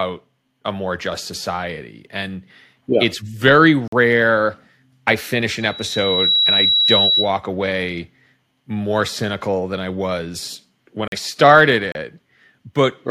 about a more just society. And yeah. it's very rare I finish an episode and I don't walk away more cynical than I was when started it. But